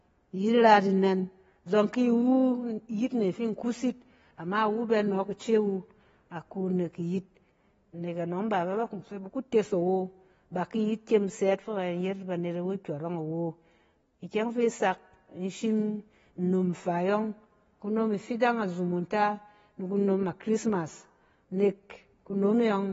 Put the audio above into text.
Iyit rat inɛn, zↄng ki iwu, iyit ne kin kuus yit ama iwu bɛ nↄↄk ice wu aku nek iyit. Nek anↄng in ba fɛ ba kin fɛ ba ku tes awo, ba bay it kyem sɛt fok ɛ in yet yit banet awa kyↄrↄng awo. Ikyɛng fi sak in shim nnom faa yↄng. Kunom ifidang a zumunta, ni kunom a christmas, nek kunom e yↄng